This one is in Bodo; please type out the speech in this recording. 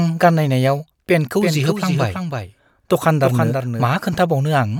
गान्नायनायाव पेन्टखौ जिहोफ्लांबाय। दखानदारनो मा खोन्थाबावनो आं?